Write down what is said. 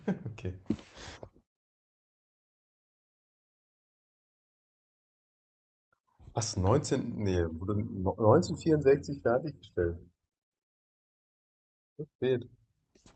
Okay. Was, 19. Nee, wurde 1964 fertiggestellt. Spät.